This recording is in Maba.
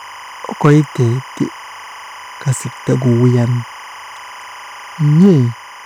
okoytee ti, kasik tegu wuyan n̰ee